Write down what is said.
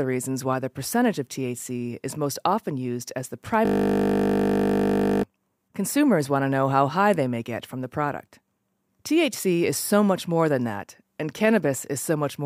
the reasons why the percentage of THC is most often used as the primary Consumers want to know how high they may get from the product. THC is so much more than that, and cannabis is so much